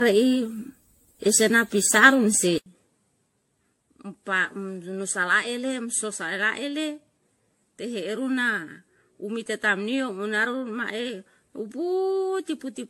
re'i esena pisarunse umpa umjunusalae le um sosa lae le tehe eru na umite tam ni yo unaru ma'e uputi puti